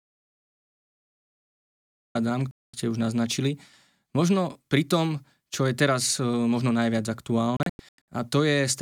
skôr, radám, ste už naznačili. Možno pri tom, čo je teraz e, možno najviac aktuálne, a to je